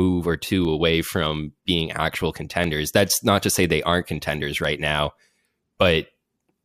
move or two away from being actual contenders. That's not to say they aren't contenders right now, but